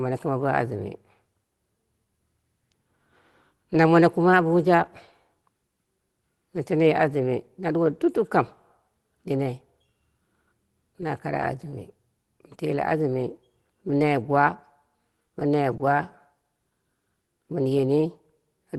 mano kɨma bo ajimi na kɨma abuja na tano ye ajimi, na ɗuwono duduk kanu nene na kara ajimi, mɨ teghle ajimi mɨ nai gwa mɨ nai gwa don yeni wu